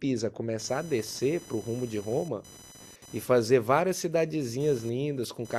Pisa começar a descer para o rumo de Roma e fazer várias cidadezinhas lindas com